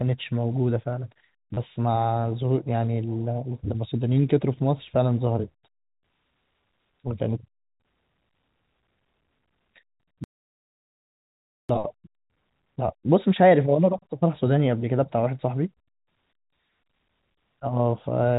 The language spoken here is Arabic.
كانتش موجوده فعلا بس مع ظهور يعني ال- لما السودانيين كتروا في مصر فعلا ظهرت وكانت لا لا بص مش عارف هو انا رحت فرح سوداني قبل كده بتاع واحد صاحبي اه ف